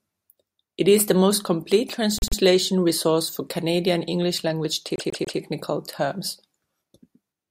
It is the most complete translation resource for Canadian English-language technical terms.